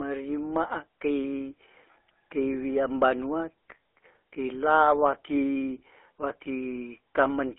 tumerima ah kei- kei wiam banuak kei lawaki- waki kamen